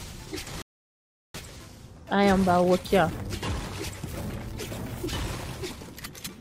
Ah, é um baú aqui, ó.